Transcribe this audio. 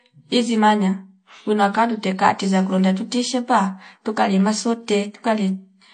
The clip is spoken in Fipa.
izi manya kwina ka tete katiza kolanda tutishe pa tukalima sote tukali